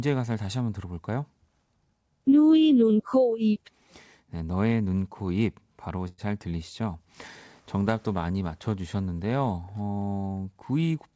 문제 가사를 다시 한번 들어볼까요? 누이 눈코입. 네, 너의 눈코입 바로 잘 들리시죠? 정답도 많이 맞춰주셨는데요. 어,